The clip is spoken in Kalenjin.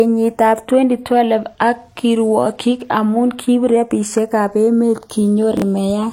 Kenyit ab 2011 kokirwokyi amun kiib rapishek kap emet kinko Meya.